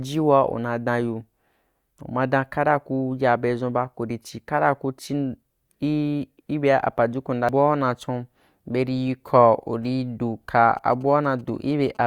waa una dan yiu uma dan kara ku ya bedʒun ba kuri chi kara ku chin bea apajukun bua una chon beri yikau uri duka abua una du kibe